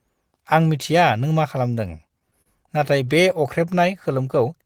आं मिथिया नों मा खालामदों, नाथाय बे अख्रेबनाय खोलोमखौ